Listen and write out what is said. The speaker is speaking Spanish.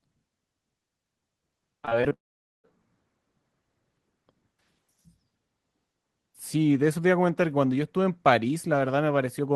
A ver, Sí, de eso te iba a comentar. Cuando yo estuve en París, la verdad me pareció